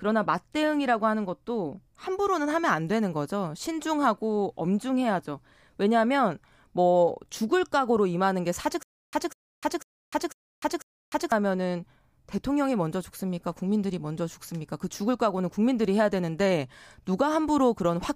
그러나 맞대응이라고 하는 것도 함부로는 하면 안 되는 거죠. 신중하고 엄중해야죠. 왜냐하면 뭐 죽을 각오로 임하는 게 사직생이다 나면은 대통령이 먼저 죽습니까? 국민들이 먼저 죽습니까? 그 죽을 각오는 국민들이 해야 되는데 누가 함부로 그런